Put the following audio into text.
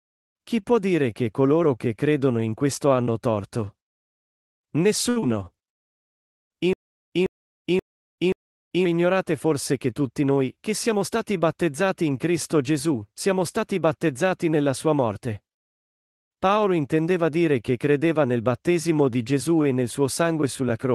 Chi può dire che coloro che credono in questo hanno torto? Nessuno. In ignorate forse che tutti noi, che siamo stati battezzati in Cristo Gesù, siamo stati battezzati nella sua morte. Paolo intendeva dire che credeva nel battesimo di Gesù e nel suo sangue sulla